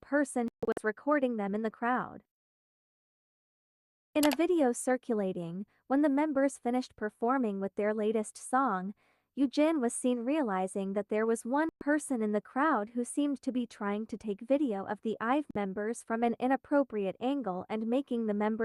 person who was recording them in the crowd. In a video circulating, when the members finished performing with their latest song, Yujin was seen realizing that there was one person in the crowd who seemed to be trying to take video of the IVE members from an inappropriate angle and making the members